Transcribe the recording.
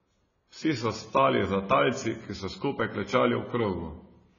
Vsi so stali za talci, ki so skupaj klečali v krogu.